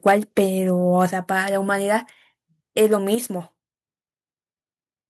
cual, pero, o sea, para la humanidad es lo mismo.